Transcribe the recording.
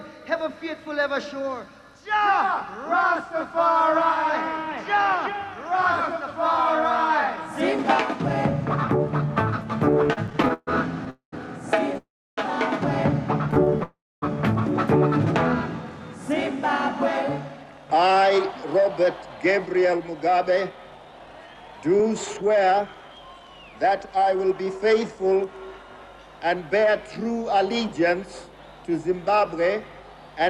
a faithful, ever sure. Jah Rastafari! Jah Rastafari! Zimbabwe! Zimbabwe! Zimbabwe! I, Robert Gabriel Mugabe, do swear that I will be faithful and bear true allegiance to Zimbabwe and